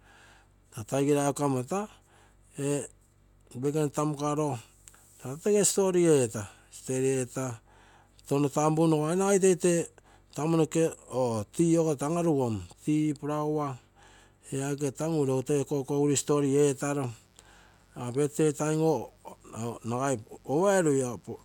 tata igiraiko amo tata tamukero egu tega story eeta, story etaro, touno tampunno amo tata tea ago tate anarugom birthday time ogo ora eru.